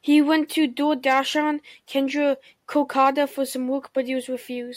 He went to Doordarshan Kendra Kolkata for some work, but he was refused.